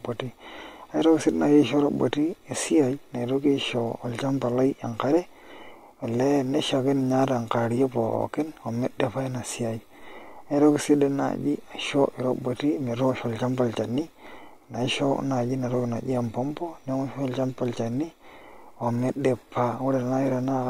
roboti naitoki sii nai aisho esiai naitoki aisho kuna roboti enkare olee nisho ake ninye ata enkewarie pookin omidipa ina siai. Naigil naai naisho iroboti metoosho olchani naisho naai ina toki naji empompo metoosho olchamba olchani midipa ore naai tenaata